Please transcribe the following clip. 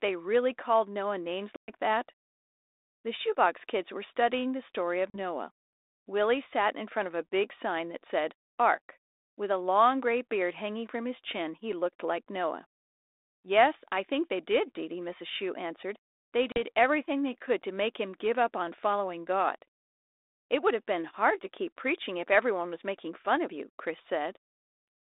they really called Noah names like that? The shoebox kids were studying the story of Noah. Willie sat in front of a big sign that said, Ark. With a long gray beard hanging from his chin, he looked like Noah. Yes, I think they did, Dee Dee, Mrs. Shoe answered. They did everything they could to make him give up on following God. It would have been hard to keep preaching if everyone was making fun of you, Chris said.